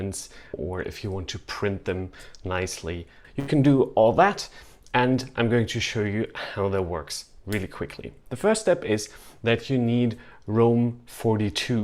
or if you want to print them nicely you can do all that and I'm going to show you how that works really quickly. The first step is that you need Roam42